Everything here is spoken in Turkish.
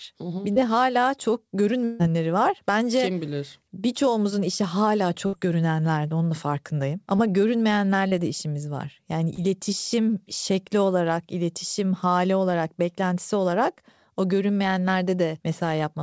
Hı hı. Bir de hala çok görünmeyenleri var. Bence Kim bilir? Birçoğumuzun işi hala çok görünenlerde onun da farkındayım. Ama görünmeyenlerle de işimiz var. Yani iletişim şekli olarak, iletişim hali olarak, beklentisi olarak o görünmeyenlerde de mesai yapmamız